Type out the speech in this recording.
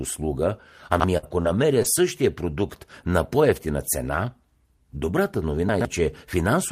услуга? Ами ако намеря същия продукт на по-ефтина цена? Добрата новина е, че финансовият